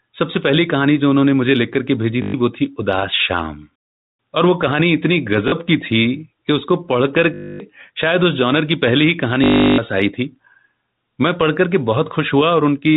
सबसे पहली कहानी जो उन्होंने मुझे लिख करके भेजी वो थी उदास शाम और वो कहानी इतनी गजब की थी कि उसको पढ़ करके शायद उस जॉनर की पहली ही कहानी पास आई थी मैं पढ़ करके बहुत खुश हुआ और उनकी